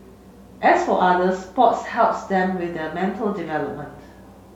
as for others sports helps them with their mental development